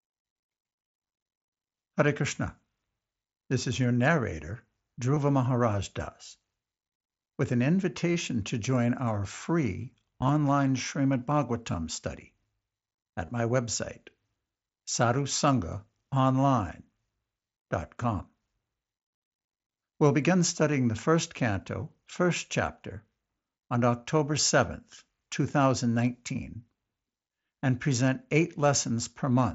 Hare Krishna. This is your narrator, Dhruva Maharaj Das, with an invitation to join our free online Srimad Bhagavatam study at my website, sadhusangaonline.com. We'll begin studying the first canto, first chapter, on October 7th, 2019, and present eight lessons per